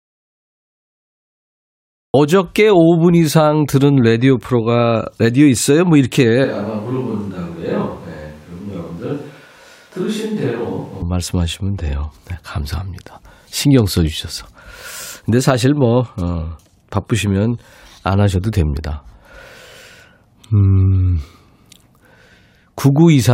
어저께 5분 이상 들은 라디오 프로가, 라디오 있어요? 뭐 이렇게 아마 물어본다 고 그래요. 네, 그러면 여러분들 들으신 대로 어, 말씀하시면 돼요. 네, 감사합니다. 신경 써주셔서. 근데 사실 뭐, 어, 바쁘시면 안 하셔도 됩니다. 음. 9923님,